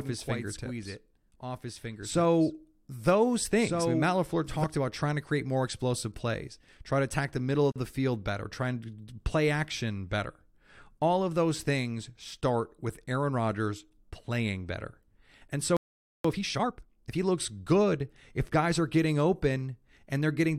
quite squeeze it off his fingertips. So, those things. I mean, Matt LaFleur talked about trying to create more explosive plays, try to attack the middle of the field better, trying to play action better. All of those things start with Aaron Rodgers playing better. And so if he's sharp, if he looks good, if guys are getting open, and they're getting